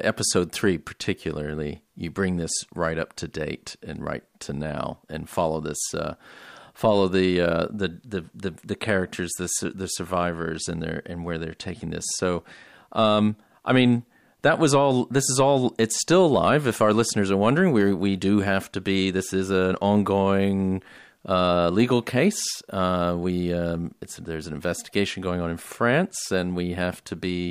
episode three particularly, you bring this right up to date and right to now and follow this uh, follow the, uh, the, the the the characters the the survivors and their and where they're taking this so um, I mean that was all this is all it's still live if our listeners are wondering we we do have to be this is an ongoing uh, legal case uh, we um, there's an investigation going on in France and we have to be